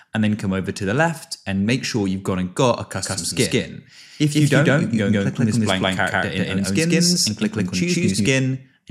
and then come over to the left and make sure you've gone and got a custom skin. If you don't, you can go and click on this blank character in Own Skins and click on Choose New Skin,